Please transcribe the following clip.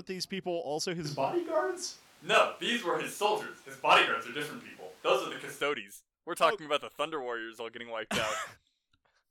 these people also his bodyguards? No, these were his soldiers. His bodyguards are different people. Those are the Custodes. We're talking oh. about the Thunder Warriors all getting wiped out.